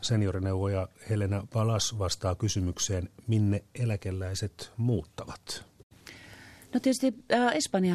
seniorineuvoja Helena Palas vastaa kysymykseen, minne eläkeläiset muuttavat. No tietysti äh, Espanjahan